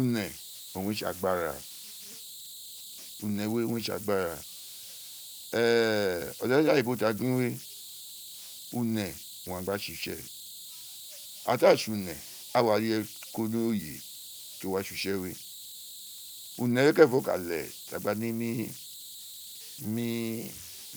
une owun re tse agbara une we we owun re tse agbara ee olaja oyibo ti a gin we une owun a gba tse utse we ighaa ti a tse une a wa ri ireye ko ni oye we ti owa tse utse we une we kerenfo ka leghe aghaan gba nemi mu